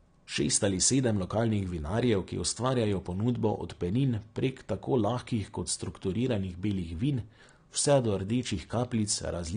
Šest ali sedem lokalnih vinarjev, ki ustvarjajo ponudbo od penin prek tako lahkih kot strukturiranih belih vin vse do rdečih kapljic